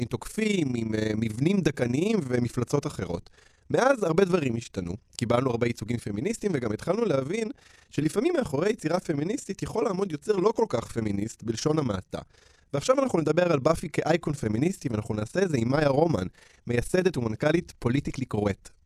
תוקפים, עם אה, מבנים דכניים ומפלצות אחרות. מאז הרבה דברים השתנו, קיבלנו הרבה ייצוגים פמיניסטיים, וגם התחלנו להבין שלפעמים מאחורי יצירה פמיניסטית יכול לעמוד יוצר לא כל כך פמיניסט, בלשון המעטה. ועכשיו אנחנו נדבר על באפי כאייקון פמיניסטי, ואנחנו נעשה את זה עם מאיה רומן, מייסדת ומנכ"לית פוליטיקלי קורט.